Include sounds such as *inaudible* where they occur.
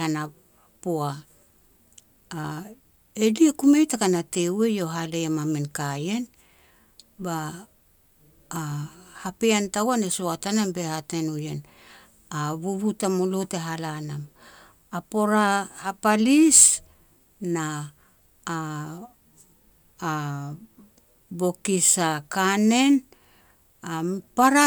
han a poa. *hesitation* Elia ku mei taka natei u iau e halei em a min ka ien. Ba a hapean tagoan e soat e nam be hat ne no ien, "A bubu tamulo te hala nam". A pora hapalis, na a-a bokis a kanen a para